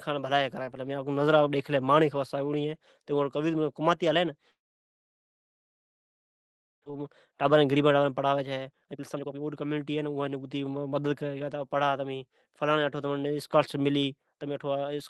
میکھن جی بھلائی کرلے ۔ مین ایون مدد کرڑ چاوین جام اسکارلاسپا آوی